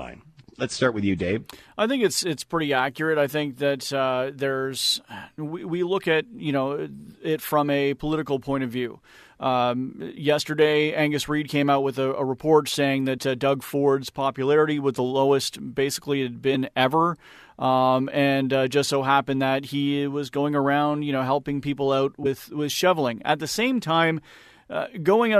let's start with you, Dave. I think it's it's pretty accurate. I think that uh, there's we, we look at you know it from a political point of view. Um, yesterday, Angus Reid came out with a, a report saying that uh, Doug Ford's popularity was the lowest basically it had been ever. Um, and uh, just so happened that he was going around, you know, helping people out with, with shoveling. At the same time, uh, going out